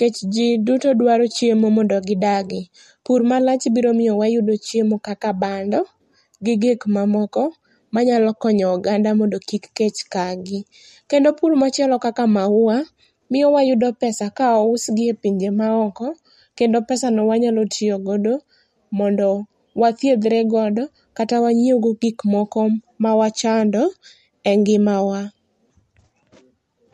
ji duto dwaro chiemo mondo gi dagi. Pur ma lach biro yudo chiemo kaka bando, gi gik moko ma nya konyo oganda mondo kik kech ka gi. Kendo pur ma chalo kaka maua miyo wayudo pesa ka ousgi e pinje ma oko kendo pesa no wanyalo tiyo go mondo wathiedhre go kata wanyiew gik ma wachando e ngima wa.